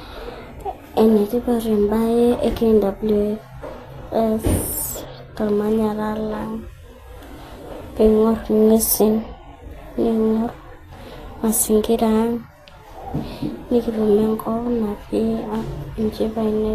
Ene tipat embae e KWS tormanyara lang peingor ingwesin ,neingor masingira aang nikitum enkop natii enchipai